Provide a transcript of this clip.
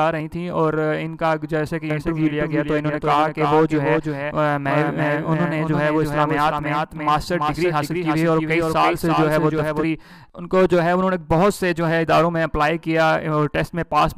रही थी और इनका जैसे कि इंटरव्यू लिया गया तो इन्होंने कहा कि वो जो है मैं उन्होंने जो है वो इस्लामियात में मास्टर डिग्री हासिल की हुई है और कई साल से जो है वो दफ्तरी उनको जो है उन्होंने बहुत से जो है इदारों में अप्लाई किया और टेस्ट में पास